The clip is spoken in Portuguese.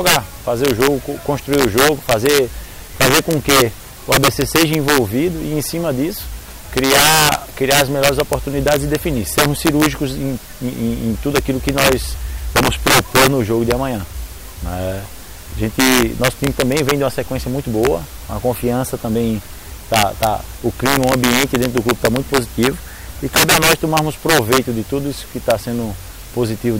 jogar, fazer o jogo, construir o jogo, fazer, fazer com que o ABC seja envolvido e, em cima disso, criar, criar as melhores oportunidades e definir, sermos cirúrgicos em, em, em tudo aquilo que nós vamos propor no jogo de amanhã. Né? A gente, nosso time também vem de uma sequência muito boa, uma confiança também tá, tá, o clima, o ambiente dentro do clube está muito positivo e cabe a nós tomarmos proveito de tudo isso que está sendo positivo